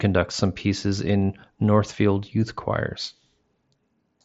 conducts some pieces in "Northfield Youth Choirs".